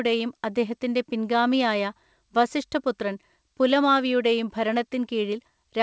അദ്ദേഹത്തിൻ്റെ പിൻഗാമിയായ വസിഷ്ഠ പുത്രൻ പുലമാവിയുടെയും ഭരണത്തിൻ കീഴിൽ